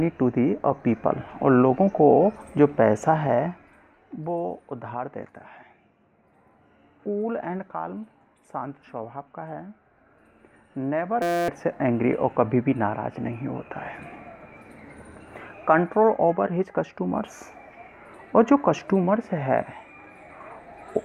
to the a people और लोगों को जो पैसा है वो उधार देता है कूल एंड काल्म शांत स्वभाव का है नेवर गेट्स एंग्री और कभी भी नाराज़ नहीं होता है कंट्रोल ओवर हिज कस्टमर्स और जो कस्टमर्स है